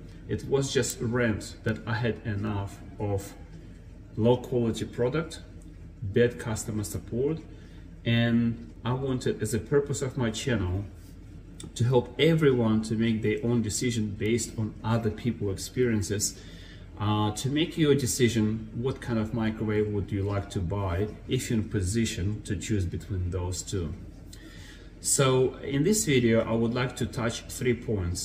it was just rant that I had enough of low quality product bad customer support and I wanted as a purpose of my channel to help everyone to make their own decision based on other people' experiences uh, to make your decision what kind of microwave would you like to buy if you're in position to choose between those two. So in this video I would like to touch three points.